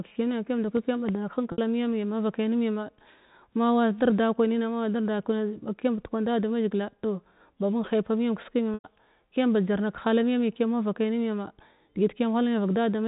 kithkiyam nan kiyam ndakwi kiyam bathina kəhenkala miyami mabakai mimyam mall wa ndirda kwanimna manna ɓakkiyan ndkwan da damazhigila toh ba mung haipa miyam keskim yama kiyam ba gyar na ke hala miyami kiyam mavakai nimyama digit kiyam ghalg nimgam vaka da